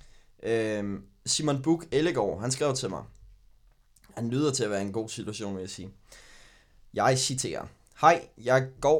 Øh, Simon Buk Ellegaard, han skrev til mig. Han lyder til at være en god situation, vil jeg sige. Jeg citerer. Hej, jeg går